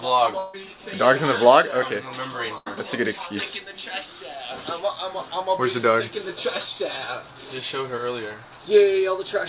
vlog. The dog's in the vlog? Okay. That's a good excuse. Where's the dog? Just showed her earlier. Yay, all the trash